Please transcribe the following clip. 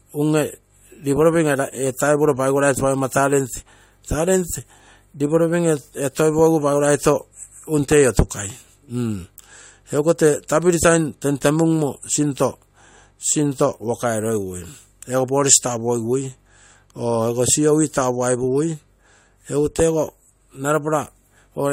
paigo mona talent developing etoipogigu paigoralta unn toi ofukai egu ikotee taa free time tentemungu sinto waka erogigui ego police tapuogigui; or coe tapuaipugui egu teego